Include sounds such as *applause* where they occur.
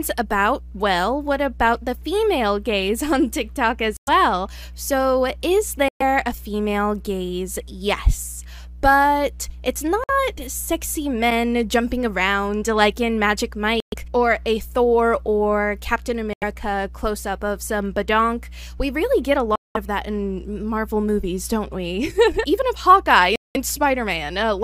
about, well, what about the female gaze *laughs* on TikTok as well? So, is there a female gaze? Yes but it's not sexy men jumping around like in Magic Mike or a Thor or Captain America close up of some badonk. We really get a lot of that in Marvel movies, don't we? *laughs* Even of Hawkeye and Spider Man, uh,